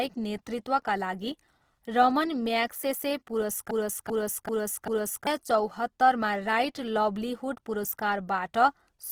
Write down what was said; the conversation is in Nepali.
नेतृत्वका लागि रमन म्याग्सेसे पुरस्कार सय चौहत्तरमा राइट लाइभ्लिहुड पुरस्कारबाट